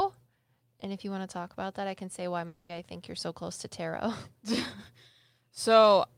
And if you want to talk about that, I can say why I think you're so close to tarot. so,